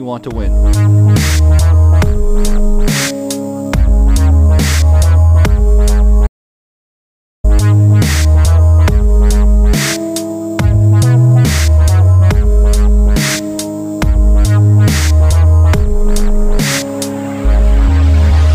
want to win.